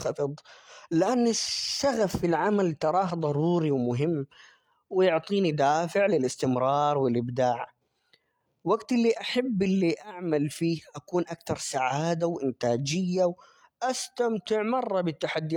منخفض؛ لأن الشغف في العمل تراه ضروري ومهم، ويعطيني دافع للإستمرار والإبداع، وقت اللي أحب اللي أعمل فيه، أكون أكتر سعادة وإنتاجية، وأستمتع مرة بالتحديات